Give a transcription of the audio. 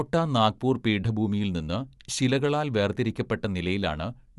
ഛോട്ടാ നാഗ്പൂർ പീഠഭൂമിയിൽ നിന്ന് ശിലകളാൽ വേർ തിരിക്കപ്പെട്ട നിലയിലാണ്